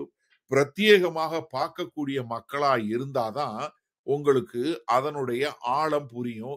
பிரத்யேகமாக பார்க்கக்கூடிய மக்களாக இருந்தால் தான் உங்களுக்கு அதனுடைய ஆழம் புரியும்